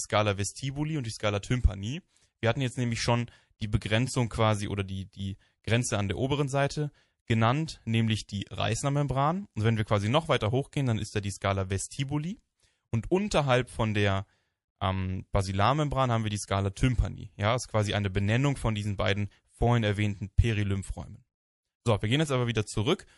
Skala Vestibuli und die Skala Tympani. Wir hatten jetzt nämlich schon die Begrenzung quasi oder die, die Grenze an der oberen Seite genannt, nämlich die Reißnermembran. Und wenn wir quasi noch weiter hochgehen, dann ist da die Skala Vestibuli. Und unterhalb von der ähm, Basilarmembran haben wir die Skala Tympani. Ja, ist quasi eine Benennung von diesen beiden vorhin erwähnten Perilymphräumen. So, wir gehen jetzt aber wieder zurück